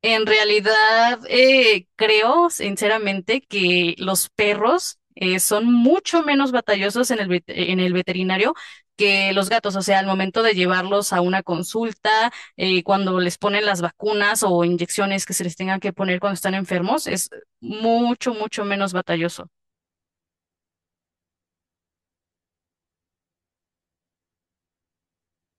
En realidad, eh, creo sinceramente que los perros eh, son mucho menos batallosos en el, vet- en el veterinario que los gatos. O sea, al momento de llevarlos a una consulta, eh, cuando les ponen las vacunas o inyecciones que se les tengan que poner cuando están enfermos, es mucho, mucho menos batalloso.